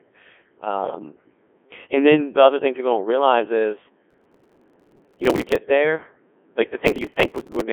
um, and then the other thing people don't realize is, you know, when you get there, like the things that you think would, would